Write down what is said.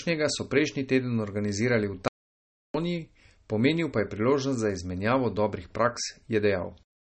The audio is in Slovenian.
so prejšnji teden organizirali v Estoniji, pomenil pa je priložnost za izmenjavo dobrih praks, je dejal.